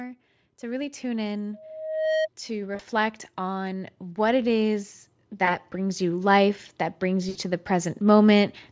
to really tune in, to reflect on what it is that brings you life, that brings to the present moment,